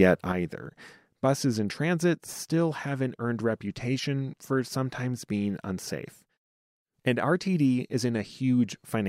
yet either. Buses and transit still have an earned reputation for sometimes being unsafe. And RTD is in a huge